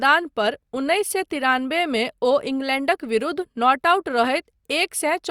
मैदान पर उन्नैस सए तिरानबे मे ओ इंग्लैण्डक विरुद्ध नॉट आउट रहैत एक सए